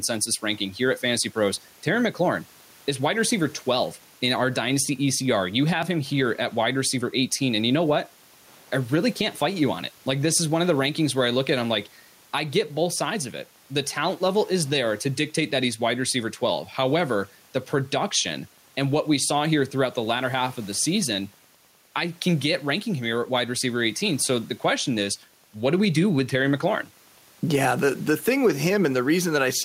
Consensus Ranking here at Fantasy Pros, Terry McLaurin, is wide receiver 12 in our dynasty ECR. You have him here at wide receiver 18. And you know what? I really can't fight you on it. Like, this is one of the rankings where I look at I'm like, I get both sides of it. The talent level is there to dictate that he's wide receiver 12. However, the production and what we saw here throughout the latter half of the season, I can get ranking him here at wide receiver 18. So the question is, what do we do with Terry McLaurin? Yeah, the the thing with him and the reason that I said